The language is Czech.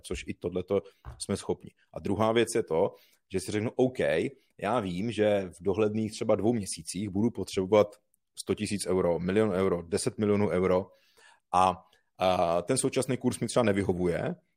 což i tohle jsme schopni. A druhá věc je to, že si řeknu OK, já vím, že v dohledných třeba dvou měsících budu potřebovat 100 000 euro, milion euro, 10 milionů euro a, a ten současný kurz mi třeba nevyhovuje,